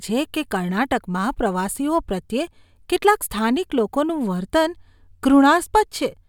છે કે કર્ણાટકમાં પ્રવાસીઓ પ્રત્યે કેટલાક સ્થાનિક લોકોનું વર્તન ઘૃણાસ્પદ છે